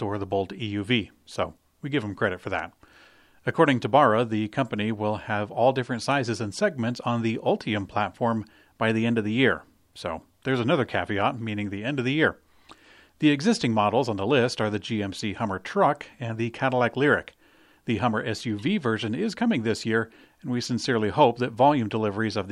or the Bolt EUV, so we give them credit for that. According to Barra, the company will have all different sizes and segments on the Ultium platform by the end of the year. So there's another caveat, meaning the end of the year. The existing models on the list are the GMC Hummer truck and the Cadillac Lyriq. The Hummer SUV version is coming this year, and we sincerely hope that volume deliveries of